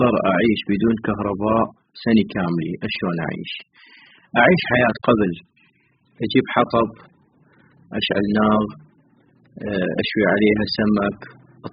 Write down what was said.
أعيش بدون كهرباء سني كاملي اشون اعيش؟ - أعيش حياة قبل، اجيب حطب، اشعل ناغ، اشوي عليها سمك،